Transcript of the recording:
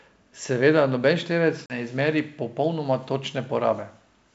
Seveda noben števec izmeri popolnoma točne porabe.